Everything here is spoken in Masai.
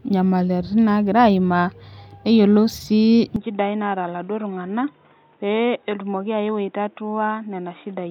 inyamalitin naagira aimaa. neyiolou sii nchidai naata iladuoo tunganak, pee etumoki ayeu aitatua Nena shidai